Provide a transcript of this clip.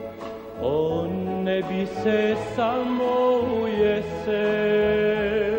O nebi se samo u jesen